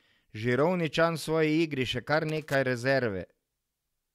Žirovničan v svoji igri še kar nekaj rezerve.